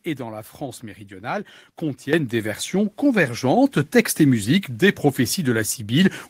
et dans la France méridionale, contiennent des versions convergentes, textes et musique, des prophéties de la Sibylle